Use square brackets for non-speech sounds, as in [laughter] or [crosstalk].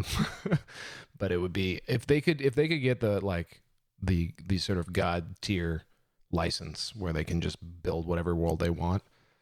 [laughs] but it would be if they could if they could get the like the the sort of god tier license where they can just build whatever world they want.